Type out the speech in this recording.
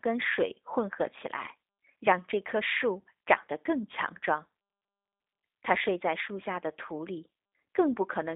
跟水混合起来，让这棵树长得更强壮。他睡在树下的土里，更不可能